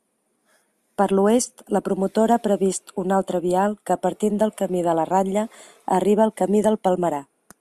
Per l'oest, la promotora ha previst un altre vial que, partint del camí de la Ratlla, arriba al camí del Palmerar.